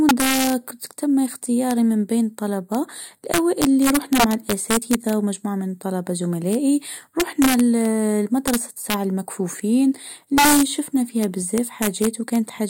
مده كنت تم اختياري من بين طلبه الاوائل اللي رحنا مع الاساتذه ومجموعه من طلبه زملائي روحنا المدرسه ساعه المكفوفين اللي شفنا فيها بزاف حاجات وكانت